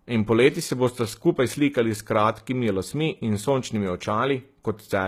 In poleti se bosta skupaj slikali s kratkimi lasmi in sončnimi očali, kot